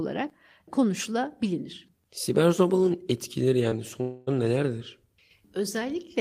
olarak konuşulabilir. Siber zorbalığın etkileri yani sonuçları nelerdir? Özellikle